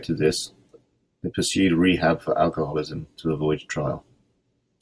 this, they pursued rehab for alcoholism, to avoid trial.